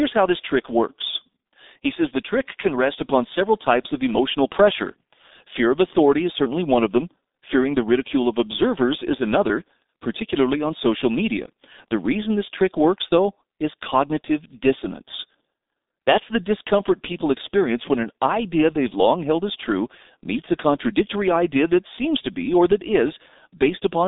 here's how this trick works. He says the trick can rest upon several types of emotional pressure. Fear of authority is certainly one of them, fearing the ridicule of observers is another, particularly on social media. The reason this trick works, though, is cognitive dissonance. That's the discomfort people experience when an idea they've long held as true meets a contradictory idea that seems to be, or that is, based upon